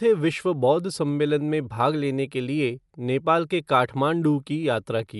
विश्व बौद्ध सम्मेलन में भाग लेने के लिए नेपाल के काठमांडू की यात्रा की।